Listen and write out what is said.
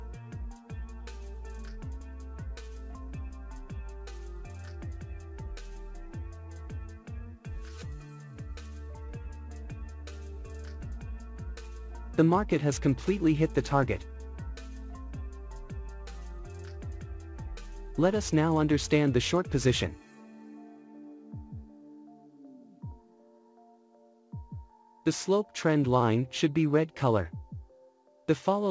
the market has completely hit the target. Let us now understand the short position. The slope trend line should be red color. The follow